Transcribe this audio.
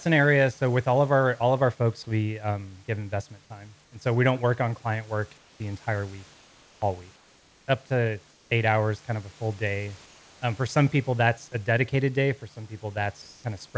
an area so with all of our all of our folks we um, give investment time and so we don't work on client work the entire week all week up to eight hours kind of a full day um, for some people that's a dedicated day for some people that's kind of spread